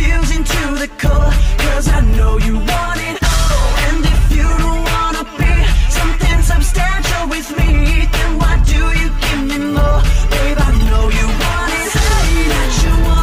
confusing to the core